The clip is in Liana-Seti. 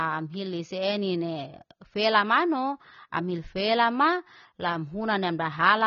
Am hili se eni ne felama no, am hil felama, lam huna nem dahala